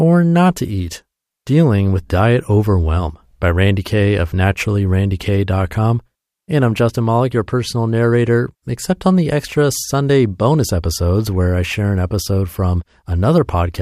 or Not to Eat Dealing with Diet Overwhelm by Randi Kay of naturallyrandikay.com. And I'm Justin Malik, your personal narrator, except on the extra Sunday bonus episodes where I share an episode from another podcast